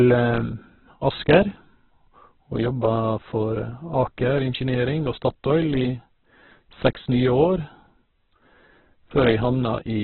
Asker, og jobba for Aker Engineering og Statoil i seks nye år, før jeg havna i